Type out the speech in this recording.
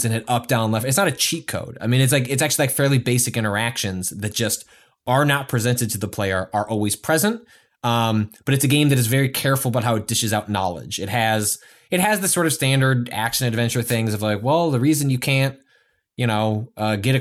and hit up, down, left. It's not a cheat code. I mean, it's like it's actually like fairly basic interactions that just are not presented to the player are always present. Um, but it's a game that is very careful about how it dishes out knowledge. It has it has the sort of standard action adventure things of like, well, the reason you can't, you know, uh, get